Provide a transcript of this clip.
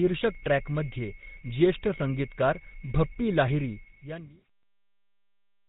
शीर्षक ट्रॅकमध्ये ज्येष्ठ संगीतकार भप्पी लाहिरी ह्यांनी विवेक कारसाठी